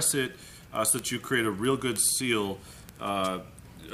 it uh, so that you create a real good seal uh,